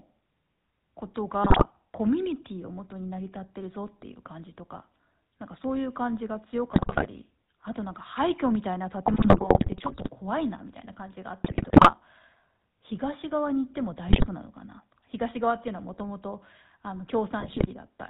ことがコミュニティを元に成り立ってるぞっていう感じとかなんかそういう感じが強かったりあとなんか廃墟みたいな建物が多くてちょっと怖いなみたいな感じがあったりとか、東側に行っても大丈夫なのかな東側っていうのはもともとあの共産主義だった